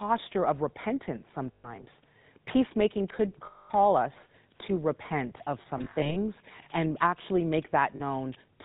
posture of repentance sometimes. Peacemaking could call us to repent of some things and actually make that known